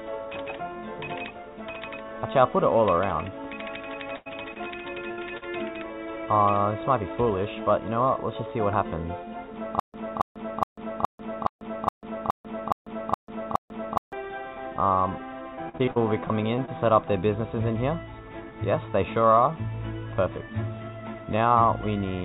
Actually, I'll put it all around. Uh, this might be foolish, but you know what? Let's just see what happens. I'll Um, people will be coming in to set up their businesses in here. Yes, they sure are. Perfect. Now we need